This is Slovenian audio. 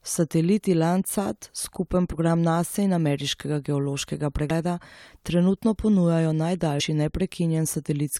Sateliti Landsat, skupen program Nase in ameriškega geološkega pregleda, trenutno ponujajo najdaljši neprekinjen satelitski